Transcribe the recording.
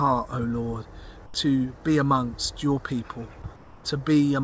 heart, O Lord, to be amongst your people, to be